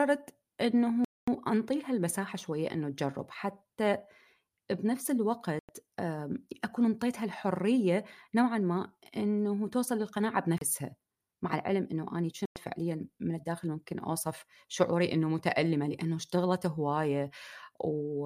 قررت إنه أنطي لها المساحة شوية إنه تجرب حتى بنفس الوقت أكون انطيتها الحرية نوعا ما إنه توصل للقناعة بنفسها مع العلم انه اني كنت فعليا من الداخل ممكن اوصف شعوري انه متالمه لانه اشتغلت هوايه